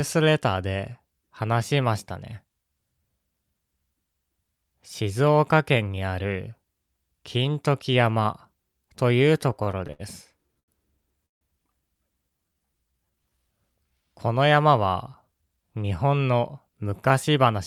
ースレターで話しましたね。静岡県にある金時山というところです。この山は日本の昔話